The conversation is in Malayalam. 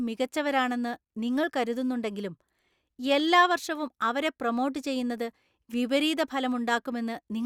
മികച്ചവരാണെന്ന് നിങ്ങൾ കരുതുന്നുണ്ടെങ്കിലും , എല്ലാ വർഷവും അവരെ പ്രമോട്ട് ചെയ്യുന്നത് വിപരീതഫലമുണ്ടാക്കുമെന്ന്